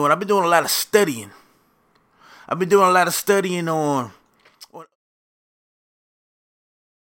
I've been doing a lot of studying. I've been doing a lot of studying on on other podcasters, other